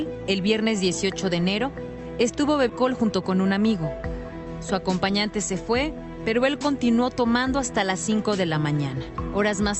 el viernes 18 de enero, estuvo bebiendo alcohol junto con un amigo. Su acompañante se fue, pero él continuó tomando hasta las 5 de la mañana. Horas más